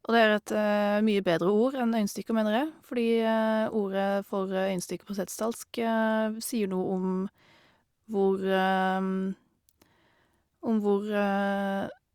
Og det er et mye bedre ord enn øyenstikker, mener jeg, fordi ordet for øyenstikker på setesdalsk v sier noe om hvor om hvor